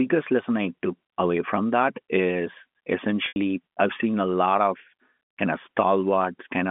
biggest lesson I took away from that is essentially I've seen a lot of kind of stalwarts, kind